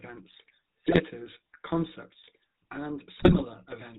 events, theaters, concerts and similar events.